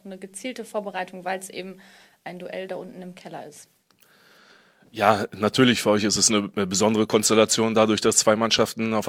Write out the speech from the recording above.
eine gezielte Vorbereitung, weil es eben ein Duell da unten im Keller ist? Ja, natürlich, für euch ist es eine besondere Konstellation, dadurch, dass zwei Mannschaften